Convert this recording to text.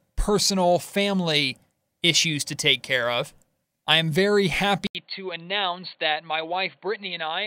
personal family issues to take care of. I am very happy to announce that my wife Brittany and I